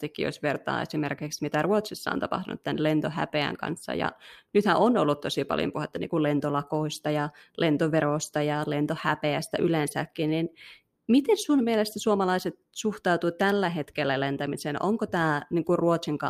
jos vertaa esimerkiksi mitä Ruotsissa on tapahtunut tämän lentohäpeän kanssa. Ja nythän on ollut tosi paljon puhetta niin kuin lentolakoista ja lentoverosta ja lentohäpeästä yleensäkin, niin Miten sun mielestä suomalaiset suhtautuu tällä hetkellä lentämiseen? Onko tämä niin kuin Ruotsin